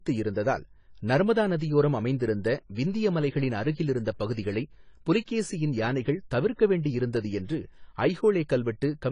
இருந்ததால் நர்மதா நதியோரம் அமைந்திருந்த விந்திய மலைகளின் அருகில் இருந்த பகுதிகளைப் புலிகேசியின் யானைகள் தவிர்க்க வேண்டி இருந்தது என்று ஐஹோளெ கல்வெட்டு